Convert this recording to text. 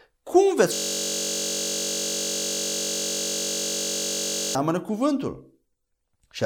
Cum veți seamănă cuvântul. Și